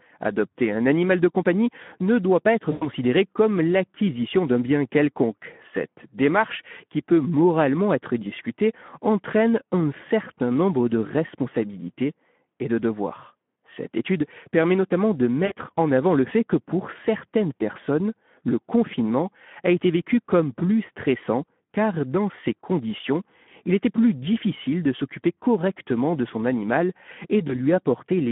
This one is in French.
Adopter un animal de compagnie ne doit pas être considéré comme l'acquisition d'un bien quelconque. Cette démarche, qui peut moralement être discutée, entraîne un certain nombre de responsabilités et de devoirs. Cette étude permet notamment de mettre en avant le fait que pour certaines personnes, le confinement a été vécu comme plus stressant car dans ces conditions, il était plus difficile de s'occuper correctement de son animal et de lui apporter les